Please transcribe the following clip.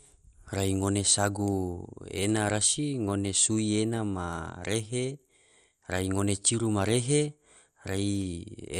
rai ngone sago ena rasi, ngone sui ena ma rehe, rai ngome ciru ma rehe, rai